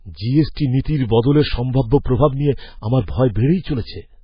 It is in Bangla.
জিএসটি নীতির বদলের সম্ভাব্য প্রভাব নিয়ে আমার ভয় বেড়েই চলেছে।